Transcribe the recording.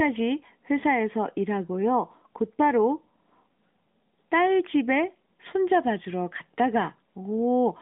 30분까지 회사에서 일하고요. 곧바로 딸 집에 손잡아주러 갔다가, 오,